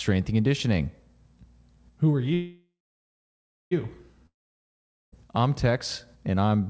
strength and conditioning. Who are you? I'm Tex, and I'm